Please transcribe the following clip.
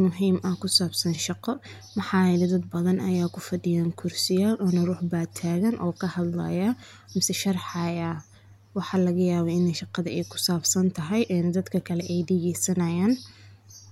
muhiim ah kusaabsan shaqo maxaa yele dad badhan ayaa kufadiyaa kursiyal ona ruux baa tagan oo kahadlaya mise shaexaaya. Waxaa lagayaaba in shaqadha ey kusaabsan ee dadka kale ey dageey sanayaan.